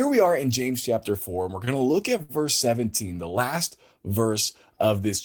we are in James chapter 4, and we're going to look at verse 17, the last verse of this